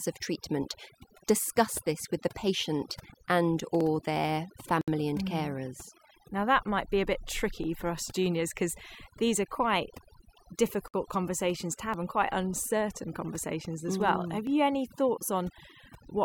of treatment, discuss this with the patient and or their family and mm. carers. Now that might be a bit tricky for us juniors because these are quite difficult conversations to have and quite uncertain conversations as mm. well. Have you any thoughts on what